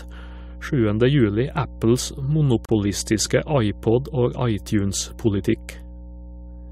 7. juli Apples monopolistiske iPod- og iTunes-politikk.